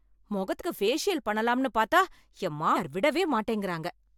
முகத்துக்கு பேசியல் பண்ணலாம்னு பார்த்தா என் மாமியார் விடவே மாட்டேங்கிறாங்க